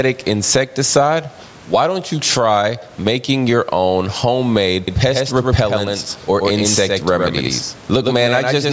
insecticide, why don't you try making your own homemade pest repellents or insect remedies? Look, man, I just